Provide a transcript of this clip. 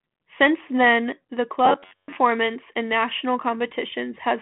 Since then the club's performance in national competitions has